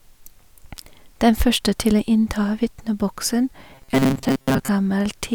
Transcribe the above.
Den første til å innta vitneboksen er en 30 år gammel